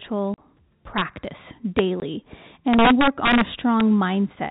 practice daily and we work on a strong mindset